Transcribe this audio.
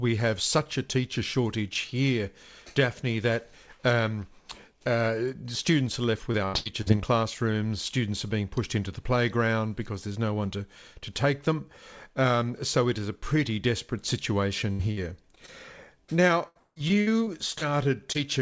we have such a teacher shortage here, Daphne, that um, uh, students are left without teachers in classrooms. Students are being pushed into the playground because there's no one to, to take them. Um, so it is a pretty desperate situation here. Now, you started Teacher